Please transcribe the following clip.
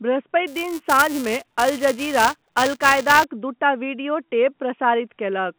बृहस्पति दिन साँझमे अल जजीरा, अल कायदाक दूटा वीडियो टेप प्रसारित कयलक।